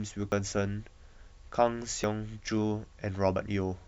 Wilkinson Kang Siong Joo and Robert Yeo